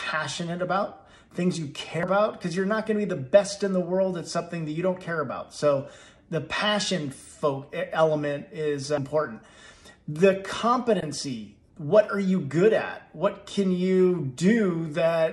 passionate about, things you care about, because you're not going to be the best in the world at something that you don't care about. So, the passion folk eh, element is uh, important. The competency what are you good at? What can you do that